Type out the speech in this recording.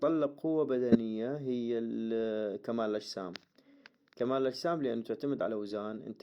تطلب قوة بدنية هي ال كمال الاجسام - كمال الاجسام لانو تعتمد عالاوزان، انت